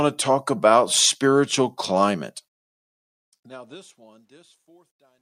to talk about spiritual climate. Now, this one, this fourth